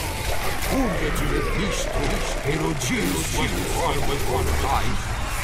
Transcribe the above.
A fúria de Mephisto erodiu suas formas mortais,